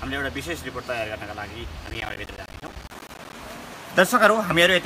हामीले एउटा विशेष रिपोर्ट तयार गर्नका लागि हामी यहाँबाट भित्र जानेछौँ दर्शकहरू हामीहरू यति